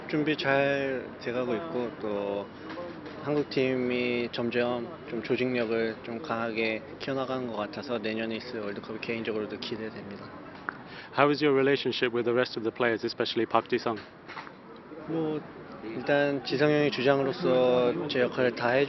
준비 잘 돼가고 있고 또 한국 팀이 점점 좀 조직력을 좀 강하게 키워나가는 것 같아서 내년에 있을 월드컵이 개인적으로도 기대됩니다. How is your relationship with the rest of the players, especially Park Ji-sung? 뭐 일단 지성 형이 주장으로서 제 역할을 다 해주고